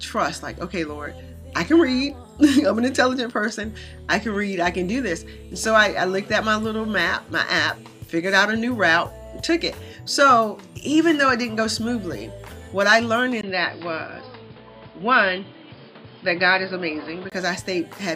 trust, like, okay, Lord, I can read. I'm an intelligent person. I can read. I can do this. And so I, I looked at my little map, my app, figured out a new route, took it. So even though it didn't go smoothly, what I learned in that was one, that God is amazing because I stayed had